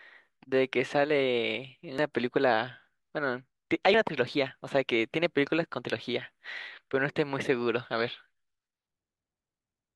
de que sale en una película. Bueno, ti- hay una trilogía, o sea que tiene películas con trilogía. pero no estoy muy seguro. A ver,